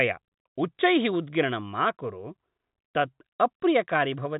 उच्चैः उद्गिरणं मा कुरु, तत् अप्रियकारि भवति।